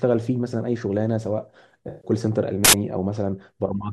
اشتغل فيه مثلا اي شغلانه سواء كول سنتر الماني او مثلا برمجه